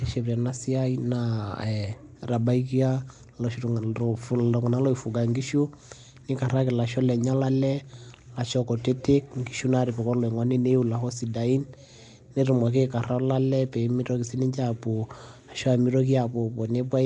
naitiship tena siai, na etabailia, iltunganak looifuga nkishu. nikaraki ilasho lenye olale. ilasho kutitik, inkishu naatipika oloing'oni neiu ilasho sidain. netumoki aikara olale pee meitoki sii nince aapuo, ashu aa pee mitoki apuopuo nepuo